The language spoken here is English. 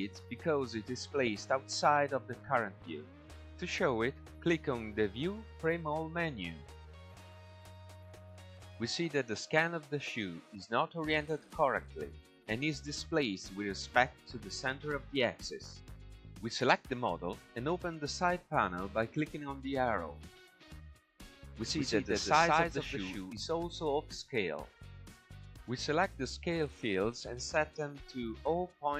it because it is placed outside of the current view. To show it, click on the View Frame All menu. We see that the scan of the shoe is not oriented correctly and is displaced with respect to the center of the axis. We select the model and open the side panel by clicking on the arrow we see that the size of the shoe is also of scale. We select the scale fields and set them to